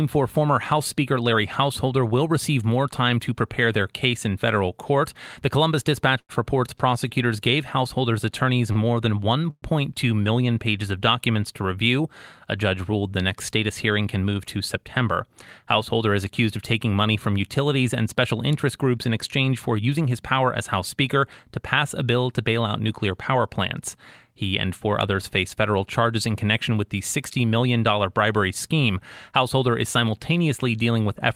for former House Speaker Larry Householder will receive more time to prepare their case in federal court. The Columbus Dispatch reports prosecutors gave Householder's attorneys more than 1.2 million pages of documents to review. A judge ruled the next status hearing can move to September. Householder is accused of taking money from utilities and special interest groups in exchange for using his power as House Speaker to pass a bill to bail out nuclear power plants. He and four others face federal charges in connection with the $60 million bribery scheme. Householder is simultaneously dealing with